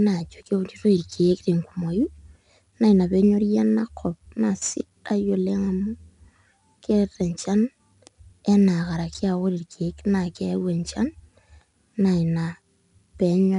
ene ajo keunitoi irkeek tenkumoi naa ina pee enyori enakop naa sidai oleng' amu keeta enchan enaa karaki ore irkeek naa keyau enchan na ina pee enyori